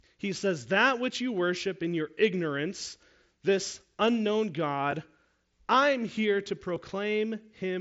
He says, That which you worship in your ignorance, this unknown God, I'm here to proclaim him